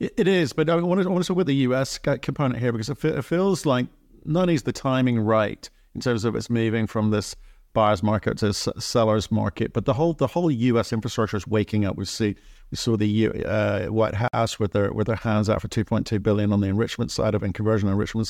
It is, but I want to, I want to talk about the US component here because it, it feels like not is the timing right in terms of it's moving from this buyer's market to seller's market. But the whole the whole U.S. infrastructure is waking up. We see we saw the uh, White House with their with their hands out for 2.2 billion on the enrichment side of and conversion enrichment